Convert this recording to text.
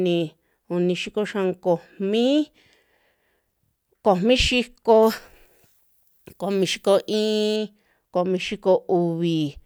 uni, unixiko xia'un komi, komi xiko, komi xiko iin, komi xiko uvi,